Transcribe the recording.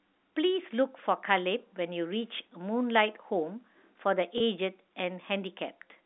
please look for Caleb when you reach Moonlight Home for The Aged and Handicapped